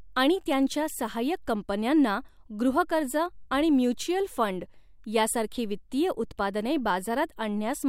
आणि त्यांच्या सहाय्यक कंपन्यांना गृहकर्ज आणि म्युच्युअल फ़ंड यासारखी वित्तीय उत्पादने बाजारात आणण्यास